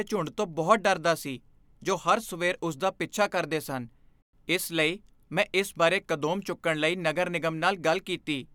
ਝੁੰਡ ਤੋਂ ਬਹੁਤ ਡਰਦਾ ਸੀ ਜੋ ਹਰ ਸਵੇਰ ਉਸ ਦਾ ਪਿੱਛਾ ਕਰਦੇ ਸਨ ਇਸ ਲਈ, ਮੈਂ ਇਸ ਬਾਰੇ ਕਦਮ ਚੁੱਕਣ ਲਈ ਨਗਰ ਨਿਗਮ ਨਾਲ ਗੱਲ ਕੀਤੀ